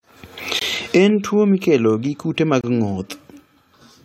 En tuwo mikelo gi kute mag ng'oth